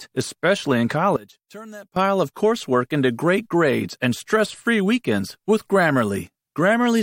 especially in college. Turn that pile of coursework into great grades and stress free weekends with Grammarly. Grammarly's